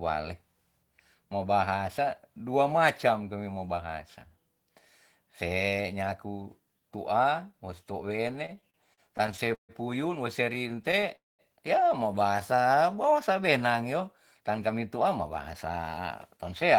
wale mo bahasa dua macan kemi mo bahasa se nyaku tu'a, wes tou wene, tan se puyun, wo se rinte ya mo bahasa bahasa wenang yo, tan kami tu'a ma bahasa tonsea.